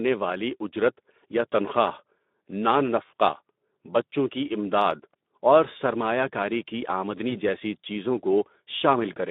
ہونے والی اجرت یا تنخواہ، نان نفقہ، بچوں کی امداد، اور سرمایہ کاری کی آمدنی جیسی چیزوں کو شامل کریں۔